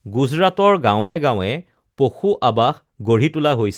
গুজৰাটৰ গাঁৱে গাঁৱে পশু আবাস গঢ়ি তোলা